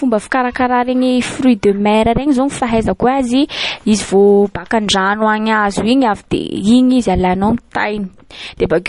fomba fikarakarà regny fruits de mer regny zao ny fahaizako azy, izy vao baka an-drano agny azo iny avy de iny izy alànao ny tainy. De bakeo